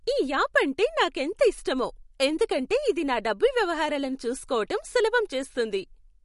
ఈ యాప్ అంటే నాకెంత ఇష్టమో, ఎందుకంటే ఇది నా డబ్బు వ్యవహారాలను చూస్కోవటం సులభం చేస్తుంది.